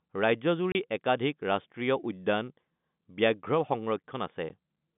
ৰাজ্যজুৰি একাধিক ৰাষ্ট্ৰীয় উদ্যান, ব্যাঘ্ৰ সংৰক্ষণ আছে।